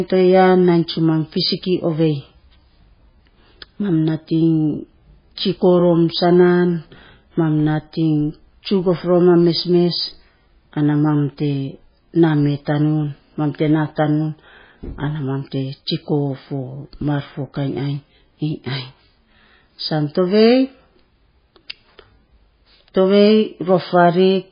to ya, nainy tsumam fisiki ovei mam nating tsiko sanaan, mam nating tsug of rom a mesmes ana mam te na me tanun, mam te na tanum ana ma ta tsiko fo mar fokainy ainy iny ainy: san tovei, tovei, rof varik